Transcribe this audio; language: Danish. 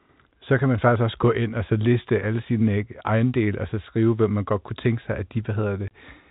så kan man faktisk også gå ind og så liste alle sine del, og så skrive, hvem man godt kunne tænke sig, at de, hvad hedder det,